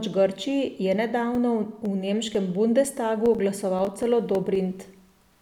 Grčiji je nedavno v nemškem bundestagu glasoval celo Dobrindt.